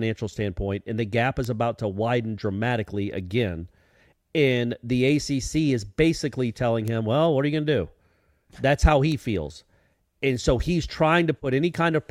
financial standpoint, and the gap is about to widen dramatically again. And the ACC is basically telling him, well, what are you going to do? That's how he feels. And so he's trying to put any kind of